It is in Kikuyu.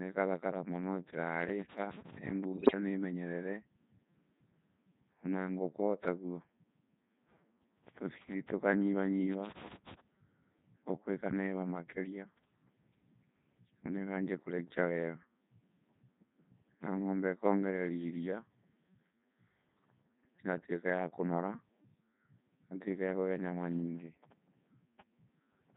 nekathakara mũno ĩtĩrarĩka nĩ mbubire nĩ menyerere, ona ngũkũ o taguo, tũcibi tũkanyibanyiba, ngũkũ ĩkaneneba makĩria, ona ĩkanjia kũrekia wega, nayo ng’ombe ĩkongereri iria, ĩgatuĩka ya kũnora, ĩgatuĩka ya kũgĩa nyama nyingĩ.